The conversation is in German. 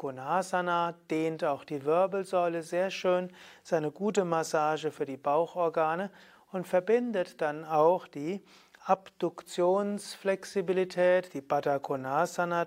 Konasana dehnt auch die Wirbelsäule sehr schön, ist eine gute Massage für die Bauchorgane und verbindet dann auch die Abduktionsflexibilität, die Badakonasana